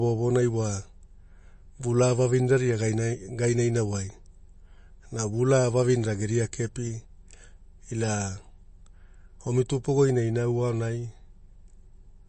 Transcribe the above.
ovaovanai wa vulaa vavine vavinera ria ga inaina wai na vulaa vavinera geria kepi ila omu tu pogo iaina aonai,